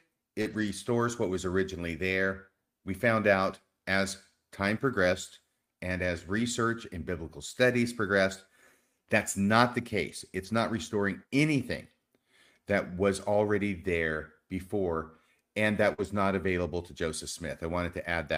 it restores what was originally there. We found out as time progressed and as research and biblical studies progressed, that's not the case. It's not restoring anything that was already there before and that was not available to Joseph Smith. I wanted to add